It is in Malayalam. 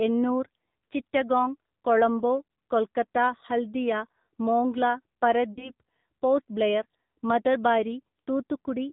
എന്നൂർ, ചിറ്റഗോങ്, കൊളംബോ, കൊൽക്കത്ത ഹൽദിയ, മോംഗ്ല, പരദീപ്, പോർട്ട് ബ്ലെയർ, മതർബാരി, തൂത്തുക്കുടി,